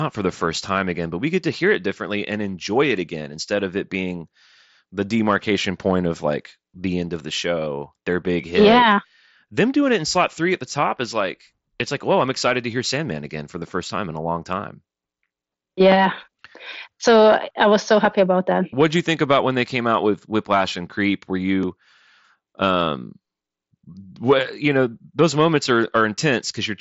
not for the first time again, but we get to hear it differently and enjoy it again instead of it being the demarcation point of like the end of the show, their big hit. Yeah. Them doing it in slot three at the top is like, it's like, whoa, I'm excited to hear Sandman again for the first time in a long time. Yeah. So I was so happy about that. What did you think about when they came out with Whiplash and Creep? Were you, um, what you know, those moments are are intense because you're